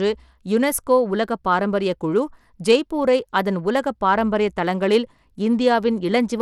UNESCO உலக பாரம்பரியக் குழு ஜெய்ப்பூரை அதன் உலக பாரம்பரிய தளங்களில் "இந்தியாவின் இளஞ்சிவப்பு